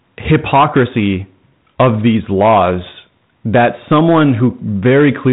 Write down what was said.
hypocrisy of these laws that someone who very